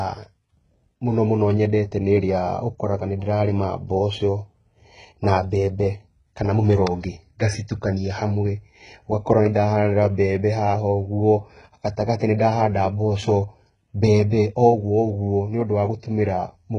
mũno mũno nyendete nĩ ĩrĩa ũkoraga nĩ ndĩrarĩma mboco na mbembe kana mũmera ũngĩ ngacitukania hamwe. Ũgakora nĩ ndahanda mbebe haha ũguo, gatagatĩ nĩ ndahanda mboco. mbembe, ũgu ũguo, nĩũndũ wa gũtũmĩra